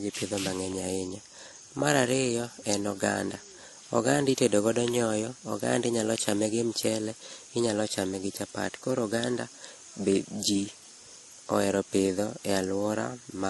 ji pidho mang'eny ahinya. Mar ariyo en oganda. Oganda itedo godo nyoyo, oganda inyalo chame gi mchele, inyalo chame gi chapat. Koro oganda be ji ohero pidho e alwora ma